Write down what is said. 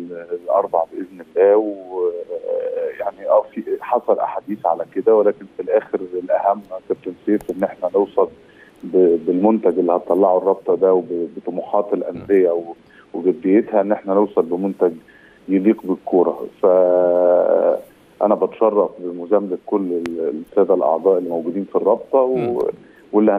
الاربع باذن الله و يعني اه في حصل احاديث على كده ولكن في الاخر الاهم كابتن سيف ان احنا نوصل بالمنتج اللي هتطلعه الرابطه ده وبطموحات الانديه وجديتها ان احنا نوصل بمنتج يليق بالكوره ف انا بتشرف بمزامله كل الساده الاعضاء اللي موجودين في الرابطه و... واللي